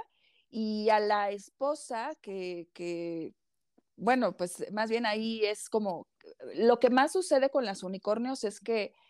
y a la esposa que, que, bueno, pues más bien ahí es como, lo que más sucede con las unicornios es que